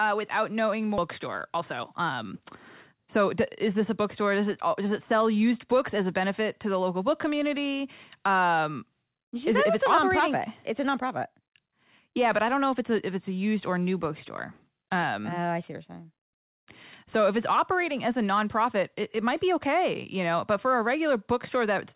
uh without knowing more bookstore also um so, d- is this a bookstore? Does it does it sell used books as a benefit to the local book community? Um, she is, said it's, it's a nonprofit. It's a nonprofit. Yeah, but I don't know if it's a if it's a used or new bookstore. Um, oh, I see what you're saying. So if it's operating as a nonprofit, it, it might be okay, you know. But for a regular bookstore, that